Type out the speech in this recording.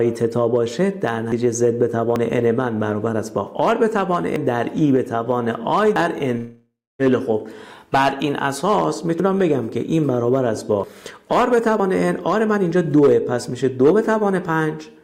تتا باشه در نتیجه زد به توان ان من برابر است با آر به توان ان در ای به توان آی در ان خیلی خوب بر این اساس میتونم بگم که این برابر است با آر به توان ان آر من اینجا دوه پس میشه دو به توان پنج